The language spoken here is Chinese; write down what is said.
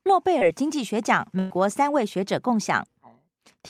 诺贝尔经济学奖，美国三位学者共享，提